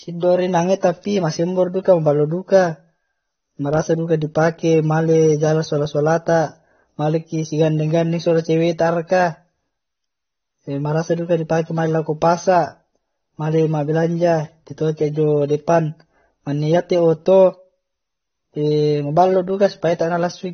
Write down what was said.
siddori nangai tapi masembo ri duka maballo duka marasa duka dipake jalan sola solata maleki sigandeng gandeng sola cewe'ta raka marasa duka dipake male lako pasa' male ma'belanja ditoke jio depan, mane yake oto maballo duka supaya tae' nalassuiki